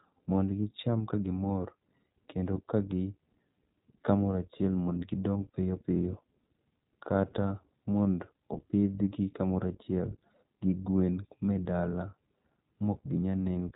mondo gicham kagimor kendo ka gin kamoro achiel mondo gidong piyo piyo, kata mondo opidhgi kamoro achiel gi gwen e dala mok ginyal nego